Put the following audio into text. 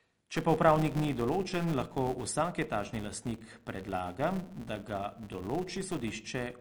Če pa upravnik ni določen, lahko vsak etažni lastnik predlaga, da ga določi sodišče